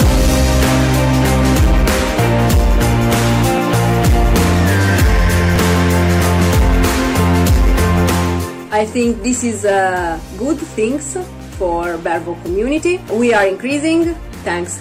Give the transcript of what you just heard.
I think this is a good things for barebow community. We are increasing thanks